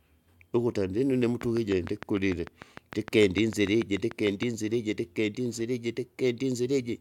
ukuta andinine mutuwije ndikulile. Ndikendi inzira iji ndikenda inziri iji ndekendi inzuri iji ndikendi inziri iji